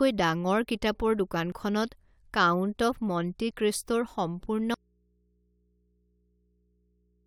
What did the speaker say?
ডাঙৰ কিতাপৰ দোকানখনত "কাউণ্ট অৱ মণ্টি ক্ৰিষ্টো"ৰ সম্পূৰ্ণ